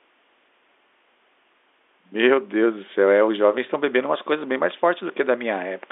Meu Deus do céu, é, os jovens estão bebendo umas coisas bem mais fortes do que da minha época,